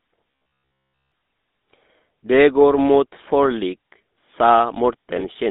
- Det går mot forlik, sa Morten